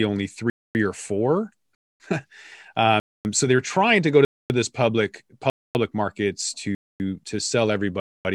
only three or four. Um, so they're trying to go to this public public markets to to sell everybody